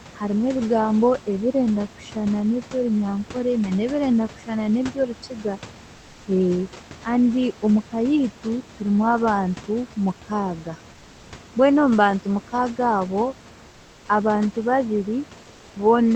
harimu ebigambo ebirenda kushana na n'eby'Orungankore na n'ebirikwenda kushana n'eby'Orukiga, and omu ka yiitu turimu abantu mukaaga, mbwenu omu bantu mukaaga abo, abantu babiri boona